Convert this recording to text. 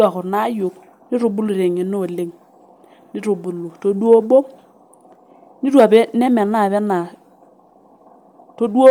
itodua kuna ayook neitubulu te ng'eno oleng, neitubulu itodua